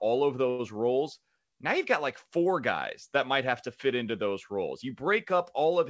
all of those roles, now you've got like four guys that might have to fit into those roles. You break up all of